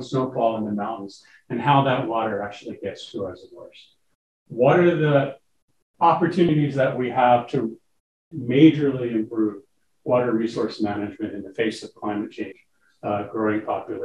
snowfall in the mountains and how that water actually gets to our reservoirs. What are the opportunities that we have to majorly improve water resource management in the face of climate change, uh, growing populations,